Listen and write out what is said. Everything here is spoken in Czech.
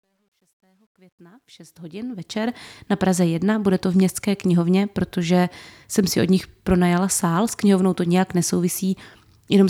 26. května v 6 hodin večer na Praze 1. Bude to v městské knihovně, protože jsem si od nich pronajala sál. S knihovnou to nějak nesouvisí, Jenom